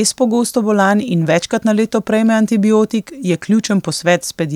res pogosto bolan in večkrat na leto prejme antibiotik, je ključen posvet s